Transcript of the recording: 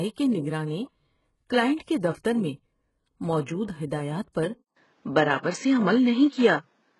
کے نگراں نے کلائنٹ کے دفتر میں موجود ہدایات پر برابر سے عمل نہیں کیا